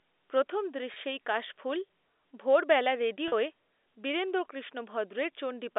প্রথম দৃশ্যেই কাশফুলভোরবেলা রেডিওয়বীরেন্দ্রকৃষ্ণ ভদ্রের চণ্ডীপাঠ